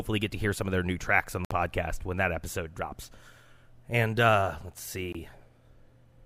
hopefully get to hear some of their new tracks on the podcast when that episode drops. And uh, let's see.